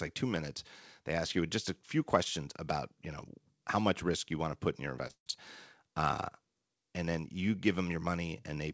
like two minutes, they ask you just a few questions about, you know, how much risk you want to put in your investments. Uh, and then you give them your money and they